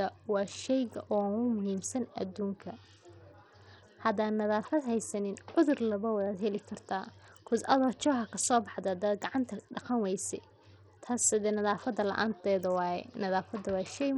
wa sheyga ogu muhimsan adunka, hada nadafad haysanin cudur labawa wad heli karta because adhigo choha kasobaxdey hadad gacanta daqani wayse tas hadi nadafada laantedha waye, nadafada wa shey